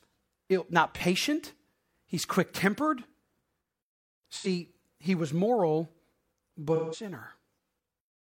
not patient, he's quick tempered. See, he was moral, but sinner.